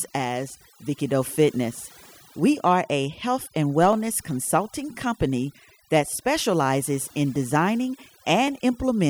as Vicky Doe Fitness. We are a health and wellness consulting company that specializes in designing and implementing